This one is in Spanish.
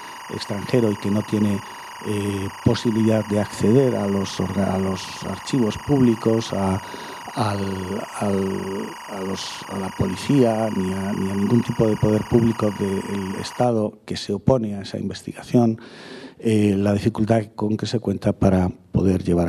extranjero y que no tiene eh, posibilidad de acceder a los, a los archivos públicos, a, al, a, los, a, la policía ni a, ni a, ningún tipo de poder público del Estado que se opone a esa investigación, eh, la dificultad con que se cuenta para poder llevar